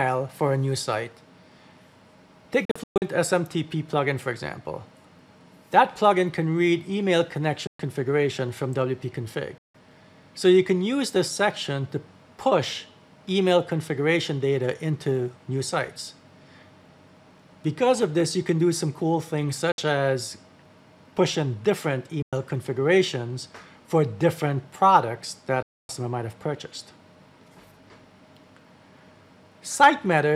for a new site. Take the Fluent SMTP plugin, for example that plugin can read email connection configuration from wp-config. So you can use this section to push email configuration data into new sites. Because of this, you can do some cool things such as push in different email configurations for different products that customer might have purchased. Site metadata